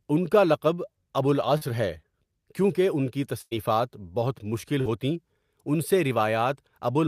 ان کا لقب ابو العسر ہے کیونکہ ان کی تصنیفات بہت مشکل ہوتیں ان سے روایات ابو